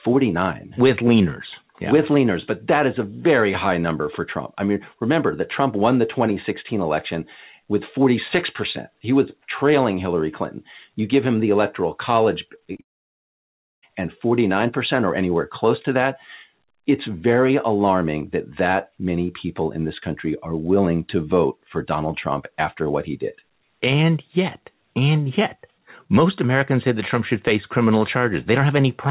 49 with leaners yeah. with leaners, but that is a very high number for Trump. I mean, remember that Trump won the 2016 election with 46%. He was trailing Hillary Clinton. You give him the electoral college, you and 49% or anywhere close to that. It's very alarming that that many people in this country are willing to vote for Donald Trump after what he did. And yet, and yet most Americans say that Trump should face criminal charges. They don't have any